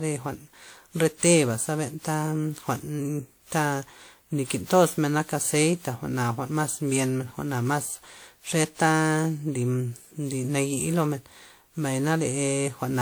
re jwa'n re te'baza benta jwa'n ta' nakintos men nak azeita jwa'na jwa'n mas mbyen men jwa'na mas xeta nly nly nayi' lomen, mbay nale jwa'na